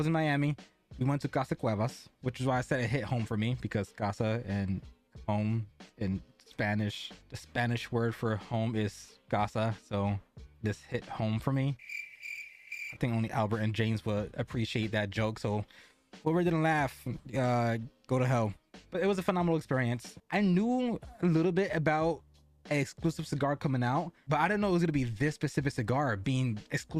was in Miami. We went to Casa Cuevas, which is why I said it hit home for me because casa and home in Spanish, the Spanish word for home is casa. So this hit home for me. I think only Albert and James would appreciate that joke. So whoever didn't laugh, uh, go to hell. But it was a phenomenal experience. I knew a little bit about an exclusive cigar coming out, but I didn't know it was gonna be this specific cigar being exclusive